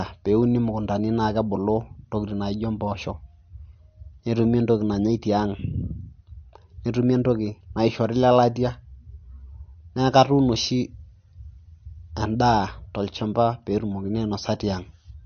pee uni mukundani naake ebulu intokiting' najio emposho. Netumi entoki nanyai tiang'. Netumi entoki naishori ilelatia, naa katuuno oshi endaa pee etumoki ainosa tiang'.